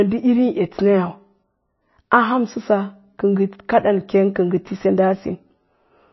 ndə irin eɗnayáu? A hausəsa kə ngə kadan keng kə ngə ti senda a sin